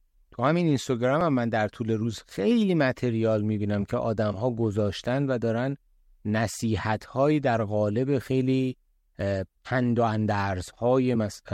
تو همین اینستاگرام هم من در طول روز خیلی متریال میبینم که آدم ها گذاشتن و دارن نصیحت در قالب خیلی پند و اندرز های